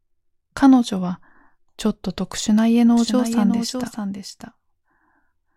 彼女はちょっと特殊な家のお嬢さんでした。